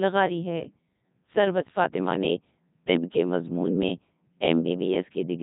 لغاری ہے ثروت فاطمہ نے طب کے مضمون میں ایم بی بی ایس کی